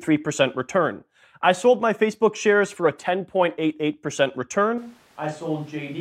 return. I sold my Facebook shares for a 10.88% return. I sold JD